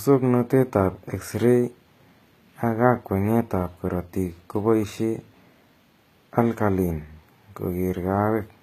Musoknotet ap exray ak kakweng'et ap korotik keboishe alkalinn kegeree kaweek.